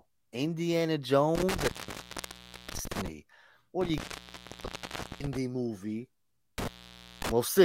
Indiana Jones Destiny. What indie movie? We'll see.